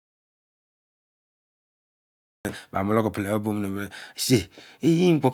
mulu ke pele bomo eyin kpo